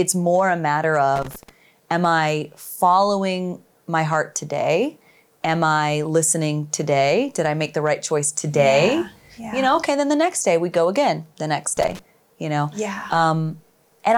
it's more a matter of am i following my heart today am I listening today? Did I make the right choice today? Yeah, yeah. You know, okay, then the next day we go again. The next day, you know. Yeah. Um, and